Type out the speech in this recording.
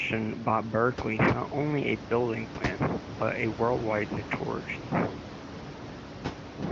brought Berkeley not only a building plan but worldwide notoriety.